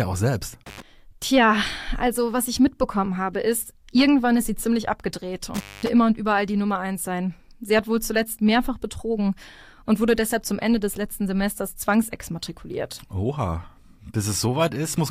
ja auch selbst. Tja, also was ich mitbekommen habe, ist, irgendwann ist sie ziemlich abgedreht und immer und überall die Nummer eins sein. Sie hat wohl zuletzt mehrfach betrogen und wurde deshalb zum Ende des letzten Semesters zwangsexmatrikuliert. Oha. Bis es soweit ist, muss